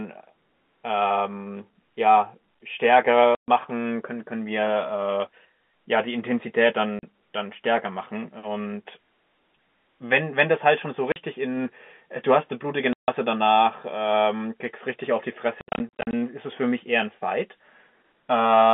ähm, ja stärker machen, können, können wir äh, ja die Intensität dann, dann stärker machen. Und wenn, wenn das halt schon so richtig in, du hast eine blutige Nase danach, ähm, kriegst richtig auf die Fresse, dann, dann ist es für mich eher ein Fight.